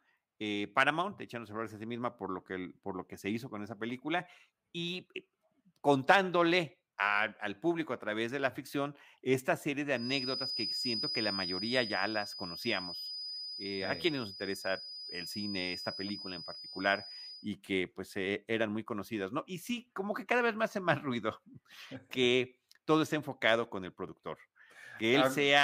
Eh, Paramount echándose flores a sí misma por lo, que, por lo que se hizo con esa película y eh, contándole al público a través de la ficción esta serie de anécdotas que siento que la mayoría ya las conocíamos. Eh, a quienes nos interesa el cine, esta película en particular, y que pues eh, eran muy conocidas, ¿no? Y sí, como que cada vez más hace más ruido que todo esté enfocado con el productor. Que él sea,